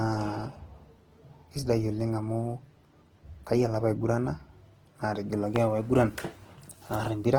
naa isidai oleng amu kayiolo apa aigurana. aategeluaki apa pee aiguran aar empira.